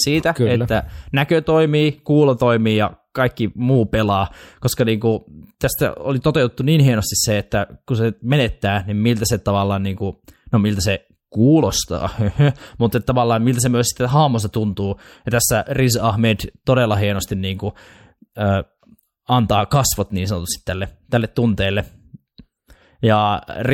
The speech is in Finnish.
siitä, Kyllä. että näkö toimii, kuulo toimii ja kaikki muu pelaa, koska niin kuin tästä oli toteutettu niin hienosti se, että kun se menettää, niin miltä se tavallaan, niin kuin, no miltä se kuulostaa, mutta tavallaan miltä se myös sitten haamossa tuntuu. Ja tässä Riz Ahmed todella hienosti niin kuin, ö, antaa kasvot niin sanotusti tälle, tälle tunteelle. Ja Riz